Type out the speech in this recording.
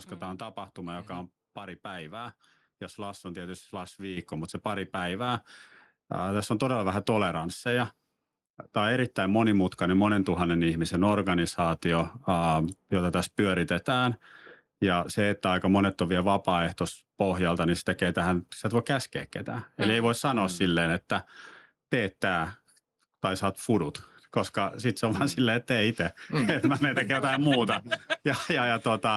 koska mm. tämä on tapahtuma, joka on mm-hmm. pari päivää. Ja slash on tietysti slash viikko, mutta se pari päivää. Ää, tässä on todella vähän toleransseja. Tämä on erittäin monimutkainen monen tuhannen ihmisen organisaatio, ää, jota tässä pyöritetään. Ja se, että aika monet on vielä vapaaehtoispohjalta, niin se tekee tähän, sä et voi käskeä ketään. Eli ei mm. voi sanoa mm. silleen, että teet tämä tai saat fudut koska sitten se on vaan mm. silleen, että ei itse, mm. että mä menen tekemään jotain muuta. Ja, ja, ja tota,